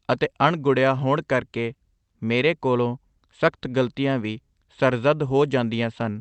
ਅਤੇ ਅਣ-ਗੁੜ੍ਹਿਆ ਹੋਣ ਕਰਕੇ ਮੇਰੇ ਕੋਲੋਂ ਸਖਤ ਗਲਤੀਆਂ ਵੀ ਸਰਜ਼ੱਦ ਹੋ ਜਾਂਦੀਆਂ ਸਨ.